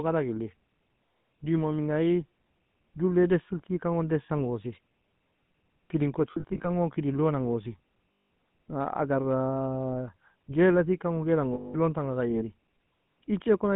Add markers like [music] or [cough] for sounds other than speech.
galg ilin, dimo minga aie? Jullei dess il tigkan gon dess angosi, kidin kochil tigkan gon kidin lonangosi, agar [hesitation] gaila tigkan kon gail angosi, lon tanga ghairi. Ichai kon ay